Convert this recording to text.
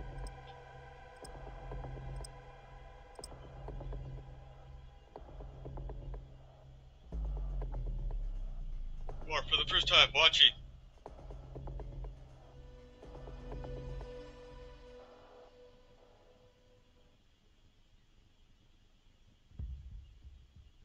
You are, for the first time, watching